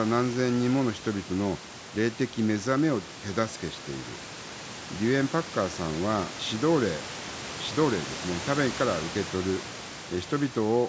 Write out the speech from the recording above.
何千人もの人々の霊的目覚めを手助けしている。デュエン・パッカーさんは指導霊、指導霊ですね、多弁から受け取る、え人々を、